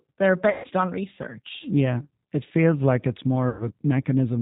they're based on research. Yeah it feels like it's more mechanism